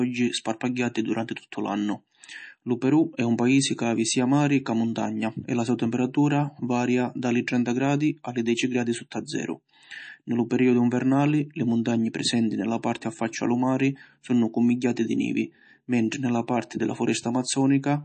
pioggi sparpagghiati duranti tuttu l’annu. Lu Perù è un paisi ca havi sia mari ca muntagna e la so temperatura varia da li trenta gradi a li deci gradi sutta zeru. Ni lu periodu nvernali, li muntagni prisenti ni la parti affacciu a lu mari, sunnu cummigghiati di nivi, mentri ni la parti di la Furesta Amazzonica